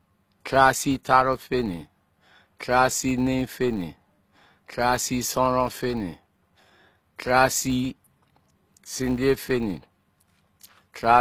taara sii taarọ-feni, taara sii nein-feni, taara sii sonron-feni. Taara sii sindiye-feni, taara